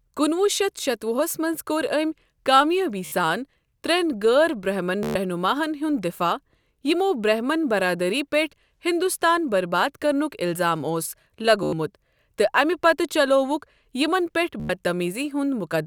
کُنہٕ وُہ شتھ شتوُہ ہس منٛز کوٚر أمۍ کامیٲبی سان ترٛٮ۪ن غٲر برہمن رہنماہن ہُنٛد دِفاع یِمَو برہمن برادٲری پٮ۪ٹھ ہندوستان برباد کرنُک الزام اوس لگوٚومُت تہٕ اَمہِ پتہٕ چلوٚوُکھ یِمَن پٮ۪ٹھ بدتمیزی ہُنٛد